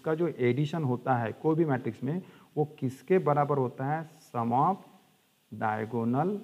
उसका जो एडिशन होता है कोई भी मैट्रिक्स में वो किसके बराबर होता है सम ऑफ डायगोनल